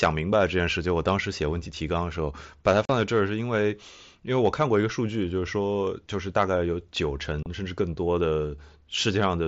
想明白这件事，就我当时写问题提纲的时候，把它放在这儿，是因为因为我看过一个数据，就是说就是大概有九成甚至更多的世界上的